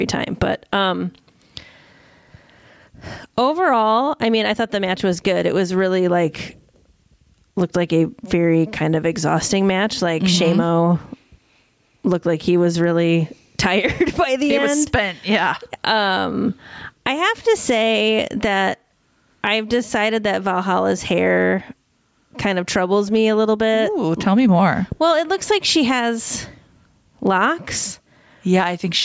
time. But um overall, I mean, I thought the match was good. It was really like looked like a very kind of exhausting match. Like mm-hmm. Shamo looked like he was really tired by the he end. He was spent, yeah. Um I have to say that I've decided that Valhalla's hair kind of troubles me a little bit. Ooh, tell me more. Well, it looks like she has locks yeah, I think she